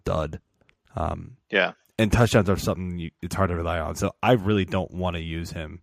dud. Um, yeah. And touchdowns are something you, it's hard to rely on. So I really don't want to use him